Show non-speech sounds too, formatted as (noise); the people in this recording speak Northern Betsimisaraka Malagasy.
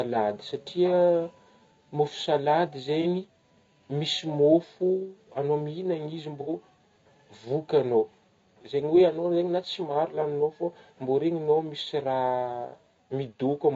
salady satria mofo salady zegny misy môfo, agnao mihinagn'izy mbô voky agnao zegny hoe agnao zegny na tsy maro lanignao fô mbô regninao misy raha (hesitation) midoko